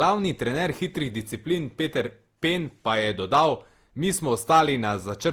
Glavni trener hitrih disciplin Peter Pen pa je dodal: "Mi smo ostali na